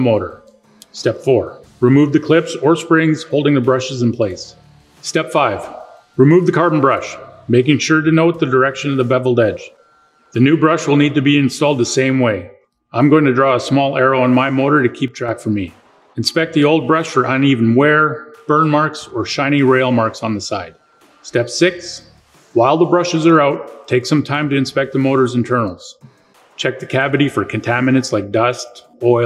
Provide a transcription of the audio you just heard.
motor. Step 4. Remove the clips or springs holding the brushes in place. Step 5. Remove the carbon brush, making sure to note the direction of the beveled edge. The new brush will need to be installed the same way. I'm going to draw a small arrow on my motor to keep track for me. Inspect the old brush for uneven wear, burn marks or shiny rail marks on the side. Step six, while the brushes are out, take some time to inspect the motor's internals. Check the cavity for contaminants like dust, oil,